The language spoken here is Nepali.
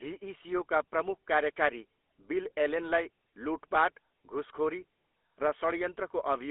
भिइसिओका प्रमुख कार्यकारी बिल एलेनलाई लुटपाट, घुसखोरी र षड्यन्त्रको